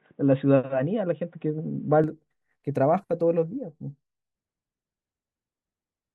la ciudadanía, a la gente que va, al- que trabaja todos los días. pues.